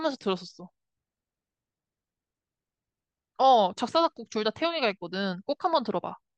하면서 들었었어. 어, 작사, 작곡 둘 다 태영이가 있거든. 꼭 한번 들어봐.